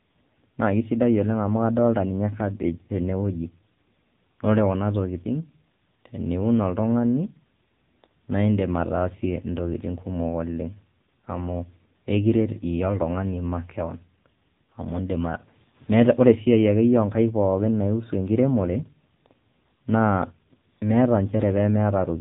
naa keisidai oleng amu kadolita ninye cabbage tene wueji naa ore kuna tokitin niun oltung'ani naa indiim ataasie esiai amu ekiret iyie oltung'ani makeweon ore esiai ake pookin naihusu enkiremore naa meeta inchere peemeeta